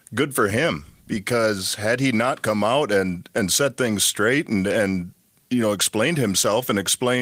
good for him because had he not come out and and set things straight and and you know explained himself and explained